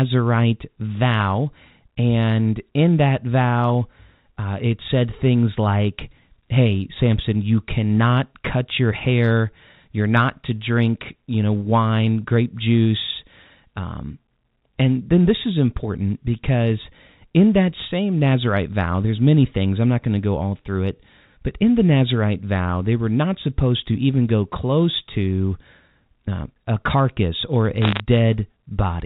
Nazarite vow, and in that vow, uh, it said things like, Hey, Samson, you cannot cut your hair. You're not to drink, you know, wine, grape juice. Um, and then this is important because in that same Nazarite vow, there's many things. I'm not going to go all through it. But in the Nazarite vow, they were not supposed to even go close to uh, a carcass or a dead body.